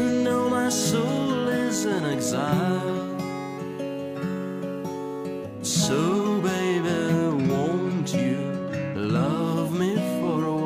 know my soul is in exile. So, baby, won't you love me for a